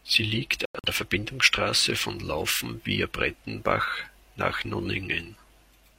Sie liegt Verbindungsstrasse von Laufen via Breitenbach nach Nunningen.